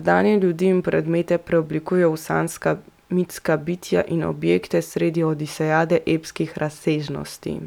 Vsakdanje ljudi in predmete preoblikuje v sanjska, mitska bitja in objekte sredi odisejade epskih razsežnosti.